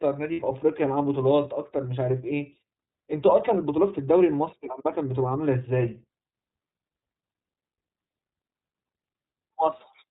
نادي في افريقيا معاه بطولات اكتر مش عارف ايه انتوا اصلا البطولات في الدوري المصري عامه بتبقى عامله ازاي مصر